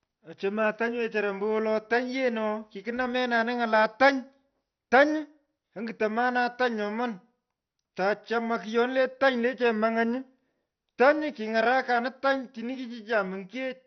Ochoman tony wechara. ombowolo tany yee noo. kikinamenanin ng’ala tany. Tany. anguton maana tany myoman. Tochoman kyoni le tany le chemang’any. tany kiny’arakanin tany tini kichicha mungech.